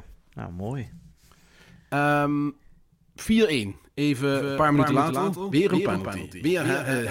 nou mooi. 4-1. Ehm, Even een paar minuten later. Weer een penalty. Weer